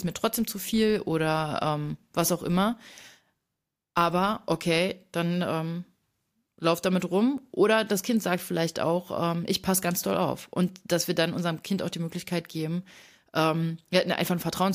ist mir trotzdem zu viel oder ähm, was auch immer. Aber okay, dann ähm, lauf damit rum. Oder das Kind sagt vielleicht auch, ähm, ich passe ganz doll auf. Und dass wir dann unserem Kind auch die Möglichkeit geben, ähm, ja, einfach einen